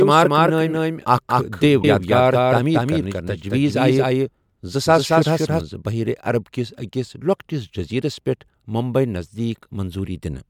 سمارک نٲمی اکھ دیو یادگار تعمیر کرنٕچ تجویز آیہِ زٕساس شُراہ ہسَ منٛز بحیرہ عرب کِس أکِس لۅکٹِس جزیرس پٮ۪ٹھ ممبئی نذدیک منظوری دِنہٕ۔